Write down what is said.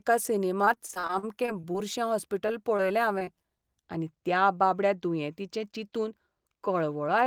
एका सिनेमांत सामकें बुरशें हॉस्पिटल पळयलें हांवें आनी त्या बाबड्या दुयेंतींचें चिंतून कळवळो आयलो म्हाका.